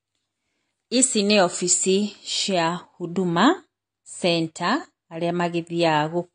Ici nĩ ofisi cia Huduma Center arĩa magĩthiaga